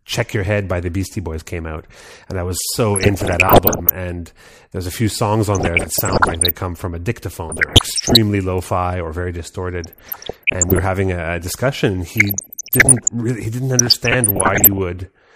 Check Your Head by the Beastie Boys came out, and I was so into that album. And there's a few songs on there that sound like they come from a dictaphone. They're extremely lo fi or very distorted. And we were having a discussion. He didn't really, he didn't understand why you would